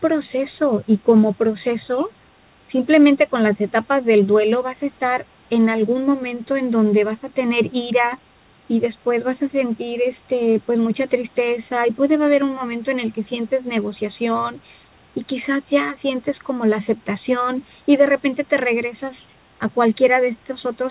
proceso y como proceso, simplemente con las etapas del duelo vas a estar en algún momento en donde vas a tener ira y después vas a sentir este, pues mucha tristeza y puede haber un momento en el que sientes negociación y quizás ya sientes como la aceptación y de repente te regresas a cualquiera de estos otros